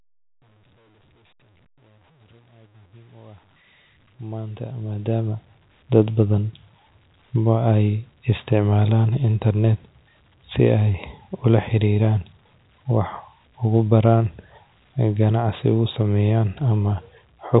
ama cyber safety waa arrin aad muhiim u ah maanta maadaama dad badan ay isticmaalaan internet si ay ula xiriiraan, wax ugu bartaan, ganacsi ugu sameeyaan ama xog